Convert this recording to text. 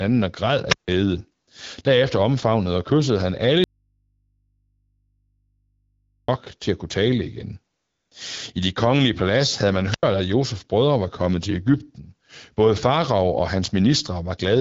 hinanden og græd af glæde. Derefter omfavnede og kyssede han alle nok til at kunne tale igen. I de kongelige palads havde man hørt, at Josefs brødre var kommet til Ægypten. Både farao og hans ministre var glade